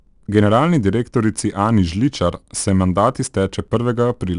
Generalni direktorici Ani Žličar se mandat izteče prvega aprila.